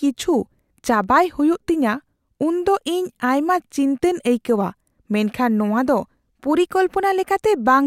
ᱠᱤᱪᱷᱩ ᱪᱟᱵᱟᱭ ᱦᱩᱭᱩᱜ ᱛᱤᱧᱟᱹ ᱩᱱᱫᱚ ᱤᱧ ᱟᱭᱢᱟ ᱪᱤᱱᱛᱟᱹᱧ ᱟᱭᱠᱟᱹᱣᱟ ᱢᱮᱱᱠᱷᱟᱱ ᱱᱚᱶᱟ ᱫᱚ ᱯᱚᱨᱤᱠᱚᱞᱯᱚᱱᱟ ᱞᱮᱠᱟᱛᱮ ᱵᱟᱝ